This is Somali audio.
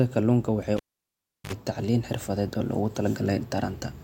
kalluunka waxay tacliin xirfadeed oo loogu talagalay taranta.